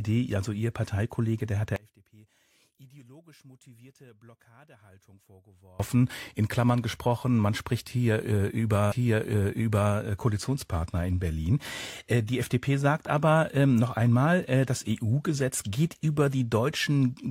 SPD, also Ihr Parteikollege, der hat der FDP ideologisch motivierte Blockadehaltung vorgeworfen. In Klammern gesprochen, man spricht hier äh, über äh, Koalitionspartner in Berlin. Äh, die FDP sagt aber ähm, noch einmal, äh, das EU-Gesetz geht über die deutschen,